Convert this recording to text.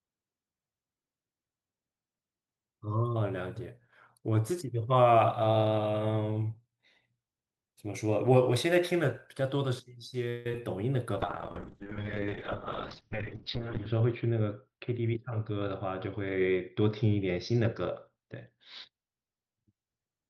哦，了解。我自己的话，嗯，怎么说？我我现在听的比较多的是一些抖音的歌吧，因为呃，现在现在有时候会去那个 KTV 唱歌的话，就会多听一点新的歌。对，